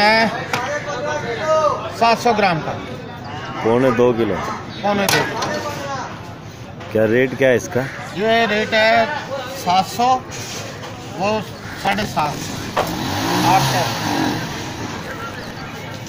है सात सौ ग्राम का पौने दो किलो पौने दो क्या रेट क्या है इसका ये रेट है सात सौ वो साढ़े सात सौ आठ सौ